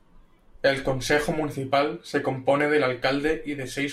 El consejo municipal se compone del alcalde y de seis